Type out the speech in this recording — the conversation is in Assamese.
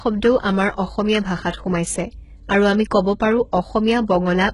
শব্দও আমাৰ অসমীয়া ভাষাত সোমাইছে আৰু আমি ক'ব পাৰোঁ অসমীয়া বঙলা